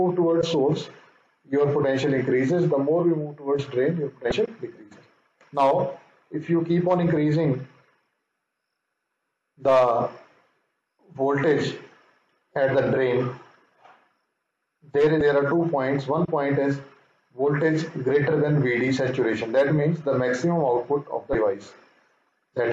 move towards source your potential increases the more we move towards drain your potential decreases now if you keep on increasing the voltage at the drain there there are two points one point is voltage greater than VD saturation that means the maximum output of the device that